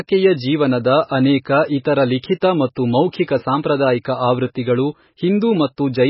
ಆಕೆಯ ಜೀವನದ ಅನೇಕ ಇತರ ಲಿಖಿತ ಮತ್ತು ಮೌಖಿಕ ಸಾಂಪ್ರದಾಯಿಕ ಆವೃತ್ತಿಗಳು ಹಿಂದೂ ಮತ್ತು